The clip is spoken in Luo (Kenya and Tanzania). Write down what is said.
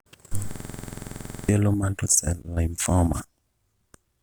makelo Mantle cell lymphoma